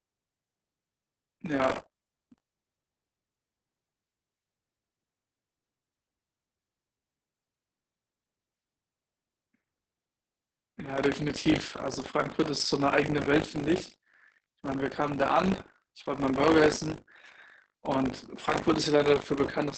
Ja, ja, definitiv. Also Frankfurt ist so eine eigene Welt, finde ich. Ich meine, wir kamen da an, ich wollte meinen Burger essen und Frankfurt ist ja leider dafür bekannt, dass